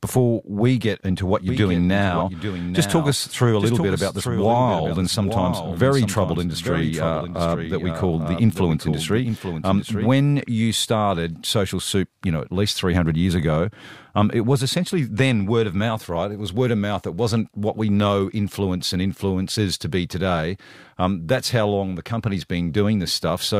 before we get into what you're doing now, just talk us through a little bit about this wild and sometimes very troubled industry uh, uh, that we call the influence industry. Um, when you started Social Soup, you know, at least 300 years ago, um, it was essentially then word of mouth, right? It was word of mouth. It wasn't what we know influence and influence is to be today. Um, that's how long the company's been doing this stuff. So